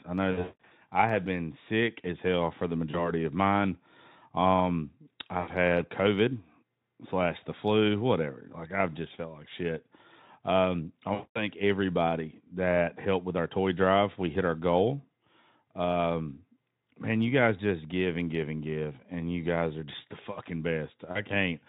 I know that I have been sick as hell for the majority of mine. Um, I've had COVID slash the flu, whatever. Like I've just felt like shit. Um, I thank everybody that helped with our toy drive. We hit our goal. Um, man, you guys just give and give and give, and you guys are just the fucking best. I can't.